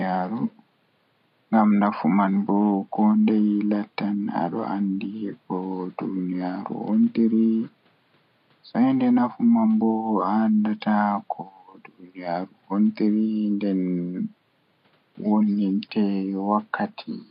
Eyi, ko ɗum fuɗɗi e tawti news, kono ɗum wondi ndiyam jeyɗi. Ɓuri ko waɗde warude e hakke ko yimɓe heɓi laawol e nder duniya. Kono, ɓuri ɗum jokka fiyaama